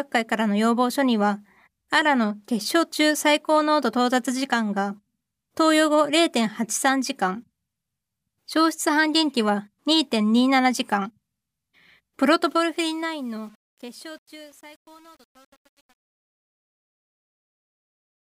学会からの要望書には、アラの結晶中最高濃度到達時間が、投与後0.83時間、消失半減期は2.27時間、プロトポルフィリン9の結晶中最高濃度到達時間が投与後6.17